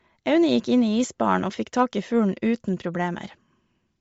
Aune gikk inn i isbaren og fikk tak i fuglen uten problemer.